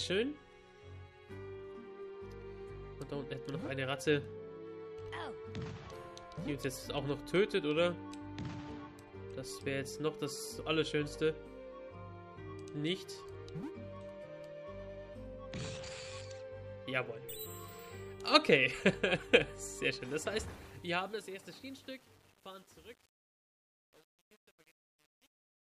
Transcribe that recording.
schön. Und da unten hätten wir noch eine Ratte. Die uns jetzt auch noch tötet, oder? Das wäre jetzt noch das Allerschönste. Nicht. Jawohl. Okay. Sehr schön. Das heißt, wir haben das erste Schienenstück, fahren zurück. Da unten die Kiste vergessen wir nicht.